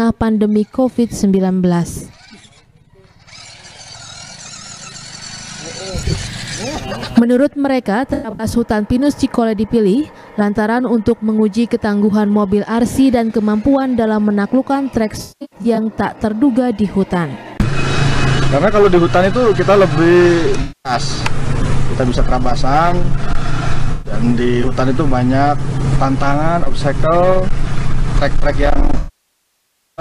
pandemi COVID-19. Menurut mereka, terabas hutan pinus Cikole dipilih lantaran untuk menguji ketangguhan mobil RC dan kemampuan dalam menaklukkan trek sulit yang tak terduga di hutan. Karena kalau di hutan itu kita lebih bebas, kita bisa kerabasan, dan di hutan itu banyak tantangan, obstacle, trek-trek yang terduga,